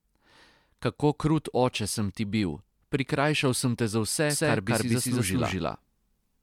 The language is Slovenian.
Kako krut oče sem ti bil, prikrajšal sem te za vse, kar bi si zaslužila.